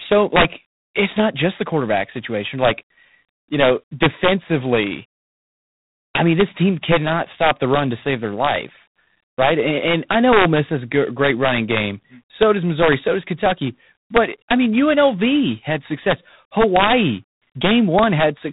so like it's not just the quarterback situation. Like you know, defensively, I mean, this team cannot stop the run to save their life, right? And, and I know Ole Miss has a g- great running game. Mm-hmm. So does Missouri. So does Kentucky. But I mean, UNLV had success. Hawaii, game one, had